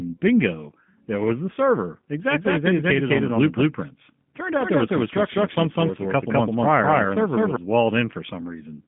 and bingo, there was the server, exactly as indicated on the blueprints. Turned out there was construction of some sorts a couple months prior, and the server was walled in for some reason.